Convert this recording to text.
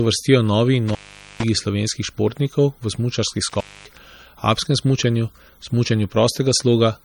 vrstijo novi in podvigi slovenskih športnikov v smučarskih alpskem smučanju, smučanju prostega sloga,